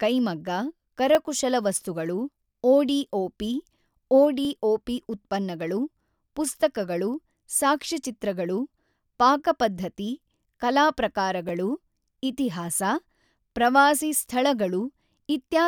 ಕೈಮಗ್ಗ, ಕರಕುಶಲ ವಸ್ತುಗಳು, ODOP ಓಡಿಓಪಿ ಉತ್ಪನ್ನಗಳು, ಪುಸ್ತಕಗಳು, ಸಾಕ್ಷ್ಯಚಿತ್ರಗಳು, ಪಾಕಪದ್ಧತಿ, ಕಲಾ ಪ್ರಕಾರಗಳು, ಇತಿಹಾಸ, ಪ್ರವಾಸಿ ಸ್ಥಳಗಳು ಇತ್ಯಾದಿಗಳ